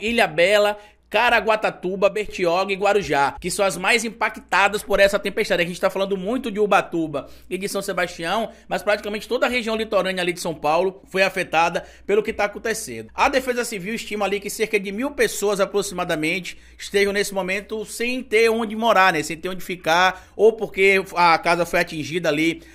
Ilha Bela, Caraguatatuba, Bertioga e Guarujá, que são as mais impactadas por essa tempestade. a gente está falando muito de Ubatuba e de São Sebastião, mas praticamente toda a região litorânea ali de São Paulo foi afetada pelo que está acontecendo. A Defesa Civil estima ali que cerca de mil pessoas aproximadamente estejam nesse momento sem ter onde morar, né? sem ter onde ficar, ou porque a casa foi atingida ali